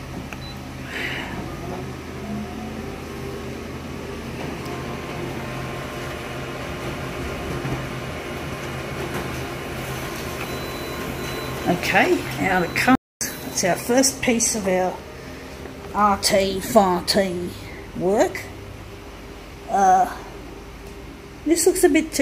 Okay, out it comes. It's our first piece of our RT 4T work. Uh, this looks a bit too